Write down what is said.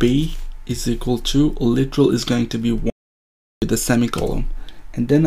b is equal to literal is going to be one with a semicolon and then